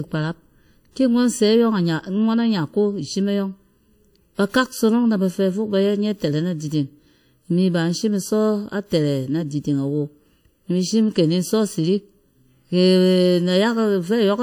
ikparap. Ki ngↄn sɛ yↄng anya-ngↄn anyako ishim ayↄng. bakak sonong naba fɛ fok na ban ye atɛrɛ nadiding. Imi shim kyɛ ninsↄ sirik nayak afɛ